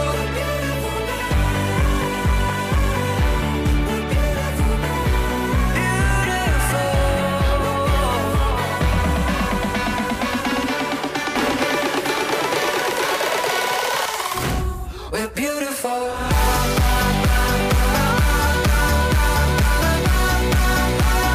We're beautiful. We're beautiful.